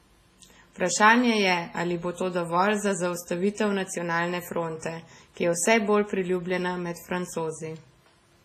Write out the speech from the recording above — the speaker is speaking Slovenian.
Vprašanje je, ali bo to dovolj za zaustavitev Nacionalne fronte, ki je vse bolj priljubljena med Francozi.